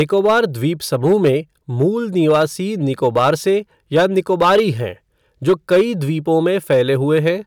निकोबार द्वीप समूह में, मूल निवासी निकोबार से या निकोबारी हैं, जो कई द्वीपों में फैले हुए हैं,